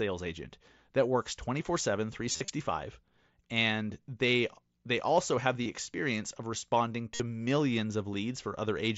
sales agent that works 24/7 365 and they they also have the experience of responding to millions of leads for other agents